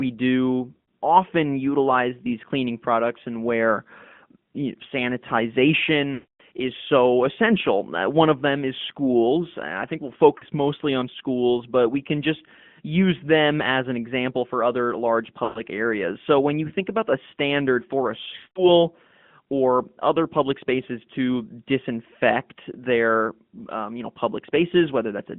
we do often utilize these cleaning products and where sanitization is so essential. Uh, one of them is schools. Uh, I think we'll focus mostly on schools, but we can just use them as an example for other large public areas. So when you think about the standard for a school, or other public spaces to disinfect their um, you know public spaces whether that's a